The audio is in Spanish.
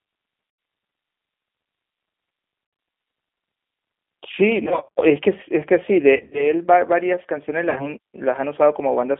Sí, no, es que, es que sí, de, de él va- varias canciones las, han- las han usado como banda